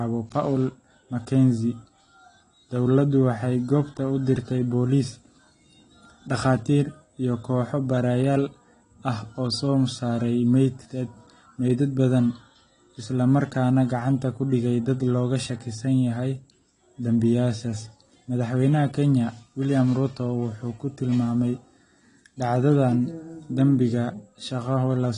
Paul Mackenzie. Dowladdu waxay goobta u dirtay booliis, dhaqaatiir, iyo kooxo baarayaal ah oo soo saaray meydad badan, isla markaana gacanta ku dhigay dad looga shakisan yahay dambiyadaas. Madaxweynaha Kenya, William Ruto, wuxuu ku tilmaamay dhacdadan dambiga Shakahola